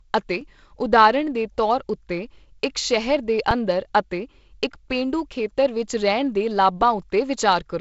ਅਤੇ ਉਦਾਹਰਨ ਦੇ ਤੌਰ ਉੱਤੇ ਇੱਕ ਸ਼ਹਿਰ ਦੇ ਅੰਦਰ ਅਤੇ ਇੱਕ ਪੇਂਡੂ ਖੇਤਰ ਵਿੱਚ ਰਹਿਣ ਦੇ ਲਾਭਾਂ ਉੱਤੇ ਵਿਚਾਰ ਕਰੋ।